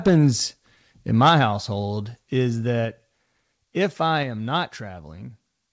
happens in my household is that if I am not traveling